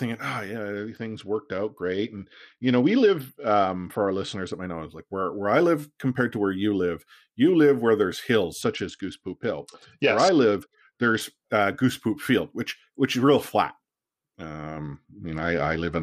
thinking, oh, yeah, everything's worked out great. And, you know, we live, um, for our listeners that might know, like where, where I live compared to where you live, you live where there's hills, such as Goose Poop Hill. Yes. Where I live, there's uh, Goose Poop Field, which which is real flat. Um, I mean, I, I live in